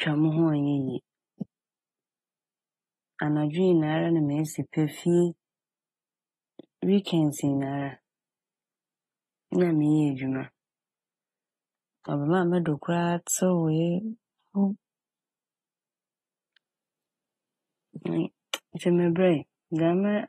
mo ho a ɔnnyɛ yie. Anadwo nyinaa na mese pe fie "weekends" nyinara na meyɛ edwuma. Ɔbɛmaa mo do koraa tsewee woom ntsi mebrɛe. Dɛm